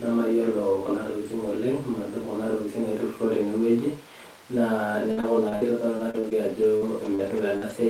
nemayiolo kuna tokitin oleng, madup kuna tokitin naitururo tenewueji naa neaku naa kitodolu enatoki ajo medupa ena siai